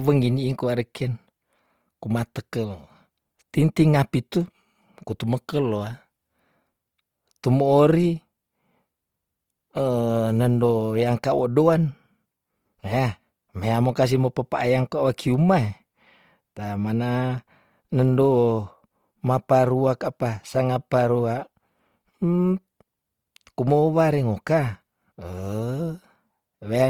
weng indi kwa reken, kuma tekel ting- ting apitu ku tum me keloa tu mo ori nando weang ko doan neah meamo kasi mo pe pa- ayang keo kium ma e, ta mana nendo maparua ka apa sa ngapa rua kumou warengo ka wea